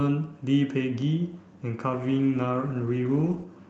Solomon Lee Peh Gee and Kavignareru